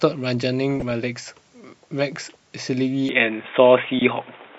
Rajaratnam Rex Rex Shelley and Saw Swee Hock